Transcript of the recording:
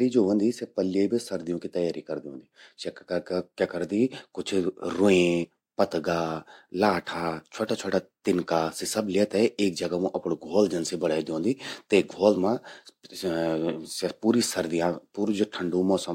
ज्वो व्हदि, स्या पल्ये बे सर्दियों की तैयारी करि द्योंदि। स्या क्या करदि कुछ रोंये, पतगा, लाठा, छ्वटा छ्वटा तिनका सब ल्ये ते एक जगा मूं अपणूं जन घ्वोल जन सि बणें द्योंदि। ते घ्वोल मां स्या पूरी सर्दियां पूरू ज्वो ठंडू मौसम